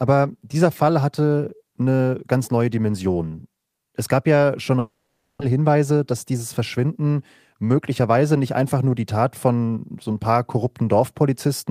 aber dieser Fall hatte eine ganz neue Dimension. Es gab ja schon Hinweise, dass dieses Verschwinden möglicherweise nicht einfach nur die Tat von so ein paar korrupten Dorfpolizisten